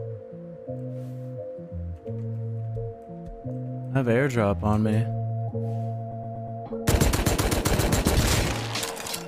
I have airdrop on me.